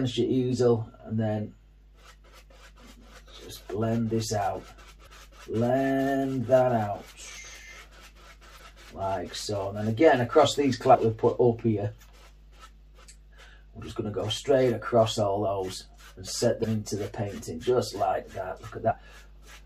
your easel and then just blend this out. Blend that out. Like so. And then again, across these clouds that we've put up here, we're just going to go straight across all those and set into the painting, just like that. Look at that